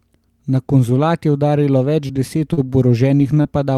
Na konzulat je udarilo več deset oboroženih napadalcev.